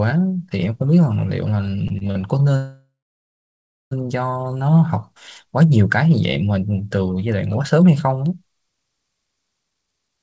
quá thì em không biết là liệu là mình có nên cho nó học quá nhiều cái như vậy mà từ giai đoạn quá sớm hay không á.